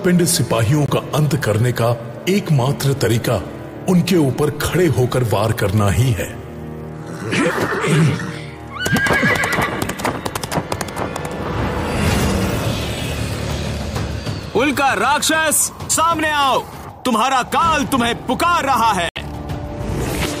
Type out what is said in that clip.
पिंड सिपाहियों का अंत करने का एकमात्र तरीका उनके ऊपर खड़े होकर वार करना ही है उल्का राक्षस सामने आओ तुम्हारा काल तुम्हें पुकार रहा है